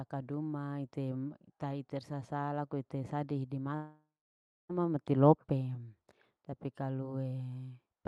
akaduma ite ta iter sasa laku ite sadi ite sadi mama mati lope. Tapi kalue